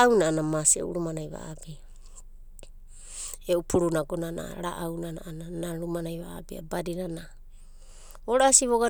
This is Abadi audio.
ra'auna a'ana mas e'u rumanai va'abia, e'u puruna agonana ra'aunana a'ana rumanai va'abia badinana vora'asi vogana